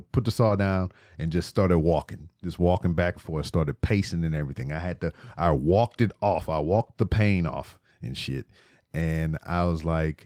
put the saw down and just started walking, just walking back and forth, started pacing and everything. I had to, I walked it off. I walked the pain off and shit. And I was like,